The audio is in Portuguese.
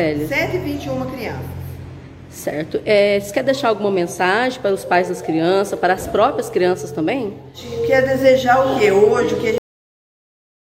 Hélio? 121 crianças. Certo. É, você quer deixar alguma mensagem para os pais das crianças, para as próprias crianças também? Quer é desejar o que hoje, o que a gente